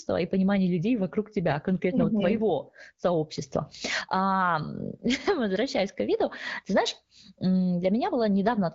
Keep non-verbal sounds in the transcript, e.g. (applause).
и понимания людей вокруг тебя, конкретно mm-hmm. твоего сообщества. А, (laughs) возвращаясь к виду, ты знаешь, для меня было недавно